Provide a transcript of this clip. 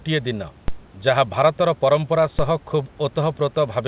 ଗୋଟିଏ ଦିନ, ଯାହା ଭାରତର ପରମ୍ପରା ସହ ଖୁବ୍ ଓତଃପ୍ରୋତ ଭାବେ